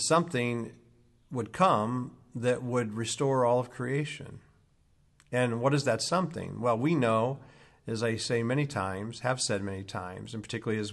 something would come that would restore all of creation. And what is that something? Well, we know, as I say many times, have said many times, and particularly as